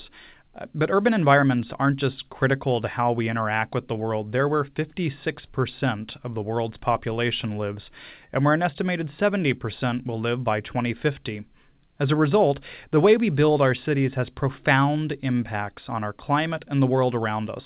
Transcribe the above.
Uh, but urban environments aren't just critical to how we interact with the world. They're where 56% of the world's population lives, and where an estimated 70% will live by 2050. As a result, the way we build our cities has profound impacts on our climate and the world around us.